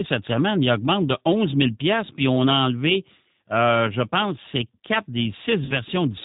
cette semaine, il augmente de 11 000 puis on a enlevé, je pense, c'est quatre des six versions